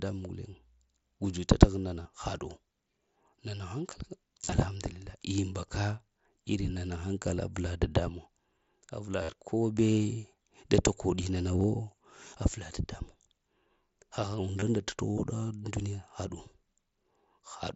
dadamban go dzuta ta haŋ mana? Haɗu, nana hankal alhamdulillah imbaka irin nana hankalla avla dadambaŋ avla ko be da takoɗi na na wo avla dadambaŋ, haha undu nda towo de avlini haɗu, haɗu